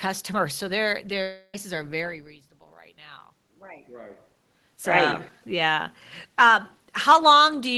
customers, so their their prices are very reasonable right now. Right. Right. So, right. Yeah. Uh, how long do you